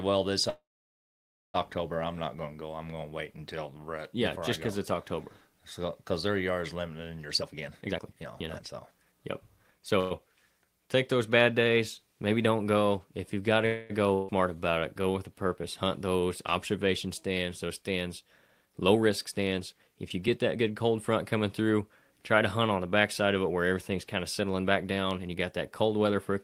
"Well, this October I'm not going to go. I'm going to wait until the Yeah, just because it's October. Because so, there you are, is limiting yourself again. Exactly. You know. You know. And so. Yep. So, take those bad days. Maybe don't go. If you've got to go, be smart about it. Go with a purpose. Hunt those observation stands, those stands, low risk stands. If you get that good cold front coming through, try to hunt on the backside of it where everything's kind of settling back down and you got that cold weather for a